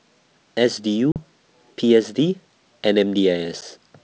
S D U P S D and M D I S